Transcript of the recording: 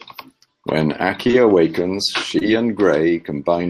When Aki awakens, she and Gray combine